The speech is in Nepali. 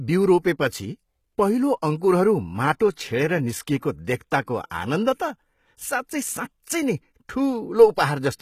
बिउ रोपेपछि पहिलो अङ्कुरहरू माटो छेडेर निस्किएको देख्ताको आनन्द त साँच्चै साँच्चै नै ठुलो उपहार जस्तो